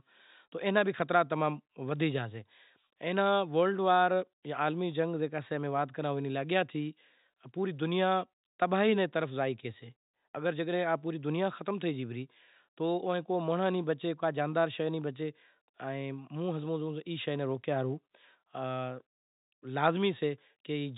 تو اینا بھی خطرا بھی تمام گنڑا ودھے گیا سے، زکو ورڈ وار امیں کہی ریا ای ماں پوری ختم تھئ زائے پرہی تو پوری دنیا میں کو مانڑوں ناں بچے تو لازمی سے